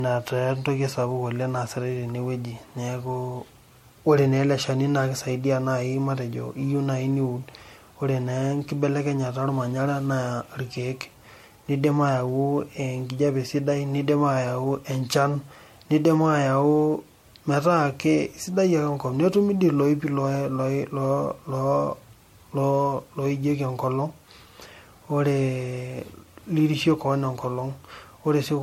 ina taa entoki sapuk naasitai tenewueji neakuu ore neele shani naakeisaidia nai matejo iyou nai niun ore naa enkibelekenyata olmanyara naa irkeek. Eidim ayau enkijape sidai neidim aayau enchan, neidim aayau metaa kesidai ake enkop netumi dii iloipi [loo] [loo] [loo] loijieki enkolong' oree lirishe koon enkolong'. Ore sii